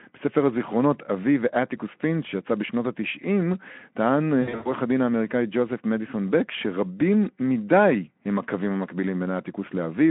בספר הזיכרונות, אבי ואתיקוס פינץ', שיצא בשנות ה-90, טען אה, עורך הדין האמריקאי ג'וזף מדיסון בק שרבים מדי הם הקווים המקבילים בין האתיקוס לאביו.